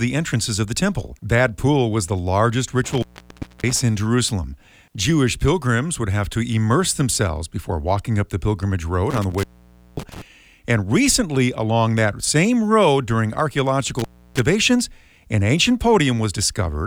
the entrances of the temple. That pool was the largest ritual in Jerusalem. Jewish pilgrims would have to immerse themselves before walking up the Pilgrimage Road And recently, along that same road during archaeological excavations, an ancient podium was discovered